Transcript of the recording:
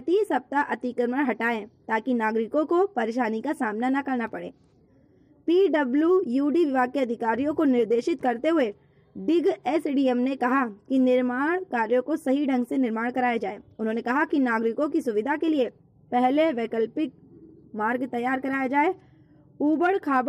प्रति सप्ताह अतिक्रमण हटाएं ताकि नागरिकों को परेशानी का सामना न करना पड़े पी डब्ल्यू यू डी विभाग के अधिकारियों को निर्देशित करते हुए डिग एस ने कहा कि निर्माण कार्यों को सही ढंग से निर्माण कराया जाए उन्होंने कहा कि नागरिकों की सुविधा के लिए पहले वैकल्पिक मार्ग तैयार कराया जाए उबड़ खाबड़